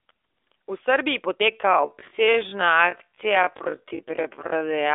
V Srbiji poteka obsežna akcija proti preprodajalcem